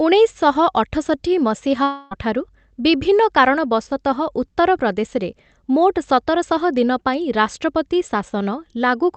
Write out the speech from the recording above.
ଉଣେଇଶଶହ ଅଠଷଠି ମସିହା ପରଠାରୁ, ବିଭିନ୍ନ କାରଣବଶତଃ ଉତ୍ତର ପ୍ରଦେଶରେ ମୋଟ ସତରଶହ ଦିନ ପାଇଁ, ରାଷ୍ଟ୍ରପତି ଶାସନ ଲାଗୁ